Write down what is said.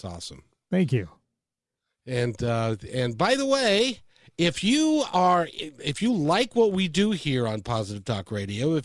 awesome. Thank you. And uh, and by the way, if you are if you like what we do here on Positive Talk Radio, if